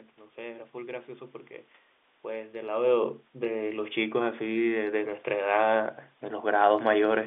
no sé, era full gracioso porque, pues, del lado de de los chicos así, de, de nuestra edad, de los grados mayores,